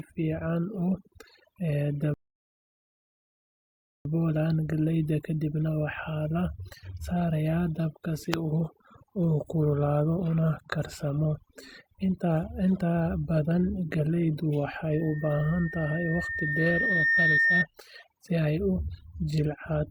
inta badan galeyda waxee ubahantahay waqti deer,